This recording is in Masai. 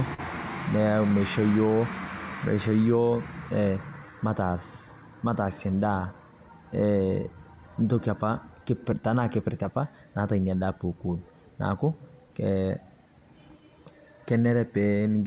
naa keishoo yoo, keishoo yoo eeh maataas mataasie ndaa eeh ntokii apaa tana kipiritaa apaa naata enia ndaa poo oponuu. Naaku keneere pee een